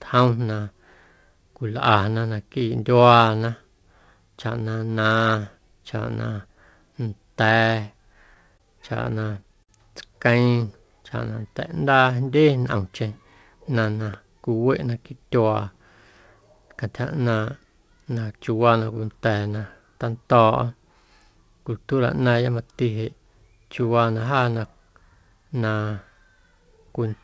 ntjom na cwilꞌana naquiiꞌ ndyuaana chaꞌ na nnaⁿ chaꞌ na nda̱ chaꞌ na tsqueⁿ chaꞌ na nda̱ꞌndaa jndye ntꞌomcheⁿ ꞌnaⁿ na cwiweꞌ naquiiꞌ tyuaa cantyja ꞌnaaⁿꞌ na chiuuwaa na cwinda̱a̱ na tando̱o̱ꞌa cultura ꞌnaaⁿya mati jeꞌ chiuuwaa na jaa na na